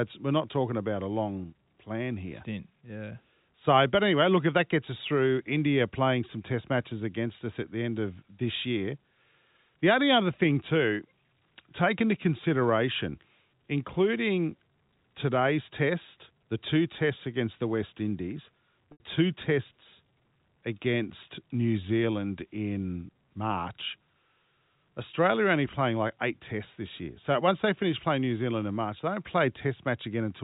it's we're not talking about a long plan here. Stint, yeah. So, but anyway, look, if that gets us through India playing some test matches against us at the end of this year, the only other thing, too, take into consideration, including today's test, the two tests against the West Indies, two tests against New Zealand in March, Australia are only playing like eight tests this year. So once they finish playing New Zealand in March, they don't play test match again until